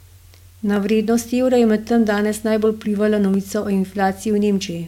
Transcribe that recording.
Na vrednost evra je medtem danes najbolj vplivala novica o inflaciji v Nemčiji.